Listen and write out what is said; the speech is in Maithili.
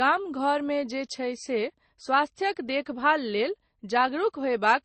गाम घरमे जे छै से स्वास्थ्यक देखभाल लेल जागरुक होयबाक